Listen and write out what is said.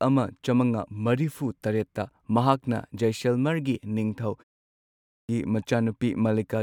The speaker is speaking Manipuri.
ꯑꯃ ꯆꯝꯉꯥ ꯃꯔꯤꯐꯨ ꯇꯔꯦꯠꯇ ꯃꯍꯥꯛꯅ ꯖꯥꯢꯁꯜꯃꯔꯒꯤ ꯅꯤꯡꯊꯧ ꯁꯤꯡꯍꯒꯤ ꯃꯆꯥꯅꯨꯄꯤ ꯃꯥꯂꯤꯀꯥ